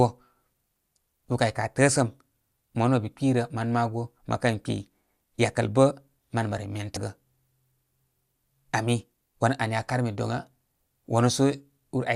ūkaykə aa təə səm. Monə' mən be kpi rə man ma go' mə kən kpi yakəl bə' man məre mentəgə. Ami wanə ani aa karmi doŋa wanu sə ūr ay